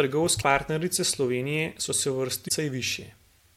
trgovske partnerice Slovenije so se uvrstile precej višje.